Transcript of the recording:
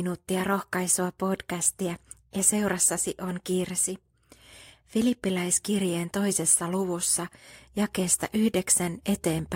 minuuttia rohkaisua podcastia ja seurassasi on Kirsi. Filippiläiskirjeen toisessa luvussa jakeesta yhdeksän eteenpäin